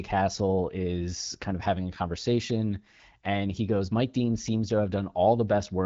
Castle is kind of having a conversation, and he goes, Mike Dean seems to have done all the best work